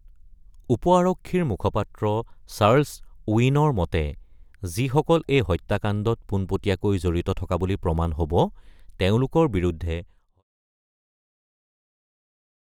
উপ আৰক্ষীৰ মুখপাত্ৰ চাৰ্লছ ওৱিনোৰ মতে, যিসকল এই হত্যাকাণ্ডত পোনপটীয়াকৈ জড়িত থকা বুলি প্ৰমাণ হ'ব তেওঁলোকৰ বিৰুদ্ধে হত্যাৰ অভিযোগ আৰোপ কৰা হ'ব।